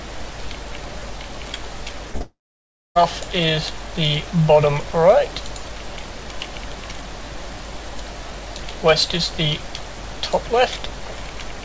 itself is the bottom right. West is the top left.